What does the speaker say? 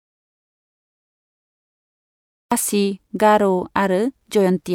खासि, गार' आरो जयन्तिया।